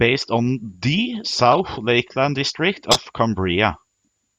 based on the South Lakeland district of Cumbria.